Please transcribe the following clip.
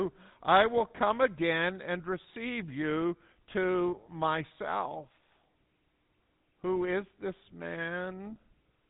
I will come again and receive you to myself. Who is this man?